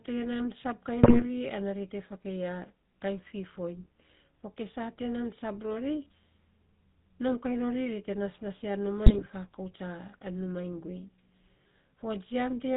kamits